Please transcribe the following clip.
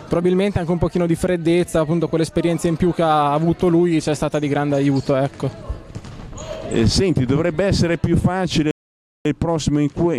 probabilmente anche un pochino di freddezza, appunto quell'esperienza in più che ha avuto lui ci è stata di grande aiuto. Ecco. Eh, senti, dovrebbe essere più facile il prossimo